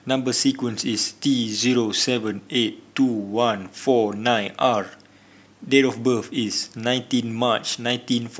number sequence is T zero seven eight two one four nine R date of birth is nineteen March nineteen